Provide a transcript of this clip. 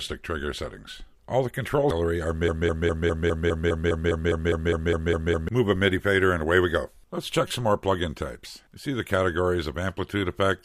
trigger settings. All the controls artillery are MIDI move a MIDI fader, and away we go. Let's check some more plugin types. You see the categories of amplitude effects,